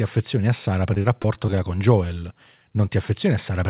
affezioni a Sara per il rapporto che ha con Joel, non ti affezioni a Sara